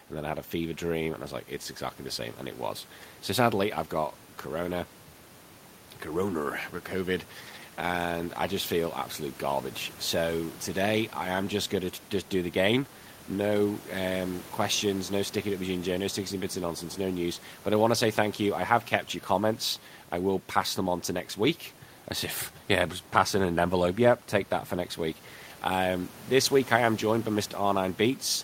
and then I had a fever dream, and I was like, "It's exactly the same," and it was. So sadly, I've got corona, corona with COVID, and I just feel absolute garbage. So today, I am just going to just do the game no um, questions, no sticking up with ginger, no 16 bits of nonsense, no news. But I want to say thank you. I have kept your comments. I will pass them on to next week, as if, yeah, passing an envelope. Yep, take that for next week. Um, this week I am joined by Mr. R9 Beats.